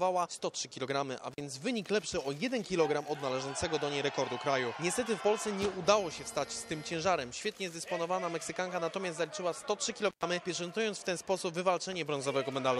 103 kg, a więc wynik lepszy o 1 kg od należącego do niej rekordu kraju. Niestety w Polsce nie udało się wstać z tym ciężarem. Świetnie zdysponowana Meksyka Amerykanka natomiast zaliczyła 103 kg, pieczętując w ten sposób wywalczenie brązowego medalu